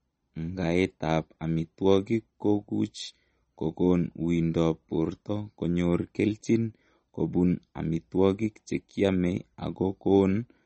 ngaetap amitwogik kokuuch kokon uindoop portoo konyor kelchin kobun amiwagik chekiamee ako koon